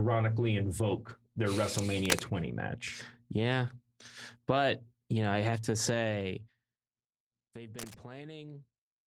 ironically invoke their WrestleMania 20 match. Yeah. But, you know, I have to say, they've been planning